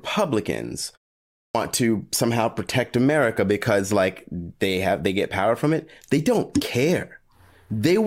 Republicans want to somehow protect America because like they have, they get power from it. They don't care. They